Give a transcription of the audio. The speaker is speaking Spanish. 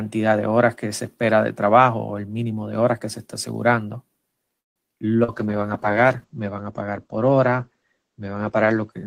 cantidad de horas que se espera de trabajo o el mínimo de horas que se está asegurando lo que me van a pagar. Me van a pagar por hora, me van a pagar lo que,